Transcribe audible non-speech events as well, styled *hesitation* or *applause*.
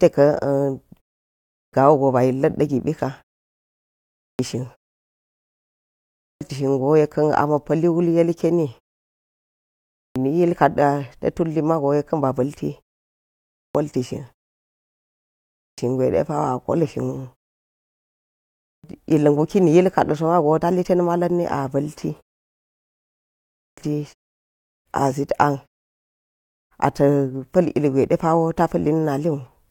*hesitation* ga̱ wugo ba̱ yilla̱t gibika̱, shin, koltishin go yekkan ama̱ pa̱li klul yukeni ni ilka da ta̱ tulli ma̱go yekka̱n ba̱ ba̱lti kolti shin, gwai depa̱ wo a kol ka̱ shinwu illa̱ suki ni ilka̱ ɗaso ma̱go ta̱ latest ma̱la̱nni a balti ba̱lti a zet an ala̱ pa̱l ilgwa̱i depawo ta̱ pa̱lli na̱liu